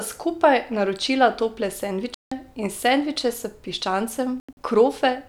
skupaj naročila tople sendviče in sendviče s piščancem, krofe